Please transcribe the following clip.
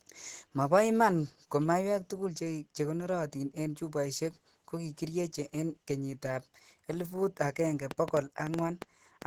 Mo bo iman ko maiywek tugul chekonorotin en chupoishek ko kikirieche en kenyitab elfut agenge bokol angwan